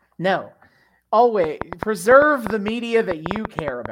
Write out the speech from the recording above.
No. Always preserve the media that you care about.